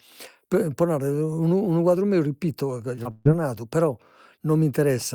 pro narrer unu unu quadru meu l'impitto, l'apo già nadu, però non mi interessat